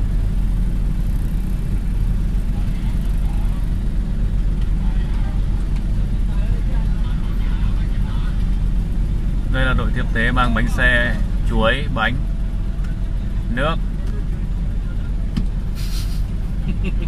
Đây là đội tiếp tế mang bánh xe, chuối, bánh, nước